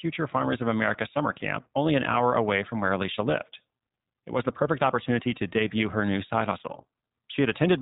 Future Farmers of America summer camp only an hour away from where Alicia lived. It was the perfect opportunity to debut her new side hustle. She had attended